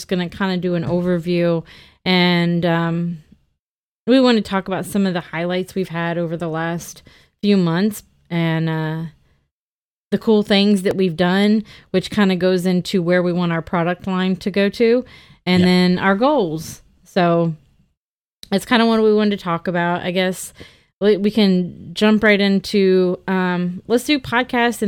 going to kind of do an overview, and um, we want to talk about some of the highlights we've had over the last few months and uh, the cool things that we've done, which kind of goes into where we want our product line to go to, and yep. then our goals. So it's kind of what we wanted to talk about, I guess we can jump right into um, let's do podcast and